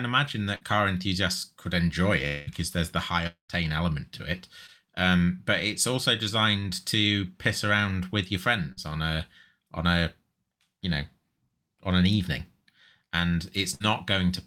imagine that car enthusiasts could enjoy it because there's the high octane element to it. Um, but it's also designed to piss around with your friends on a on a you know on an evening, and it's not going to